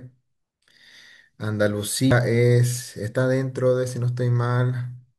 Andalucía es, está dentro de, si no estoy mal.